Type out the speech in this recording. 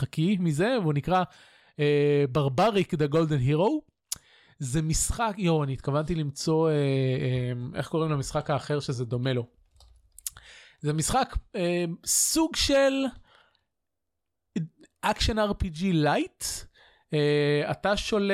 משחקי מזה, והוא נקרא ברבריק דה גולדן הירו. זה משחק, יואו, אני התכוונתי למצוא איך קוראים למשחק האחר שזה דומה לו. זה משחק סוג של... אקשן RPG לייט. אתה שולט